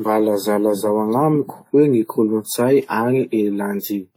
Mba lazalazao agnamiko hoe ny kolotsay agny Irilandy?